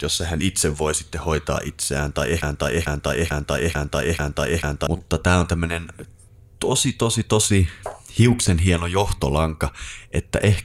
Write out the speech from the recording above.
jossa hän itse voi sitten hoitaa itseään, tai ehkä mutta tämä on tämmöinen tosi, tosi, tosi hiuksen hieno johtolanka, että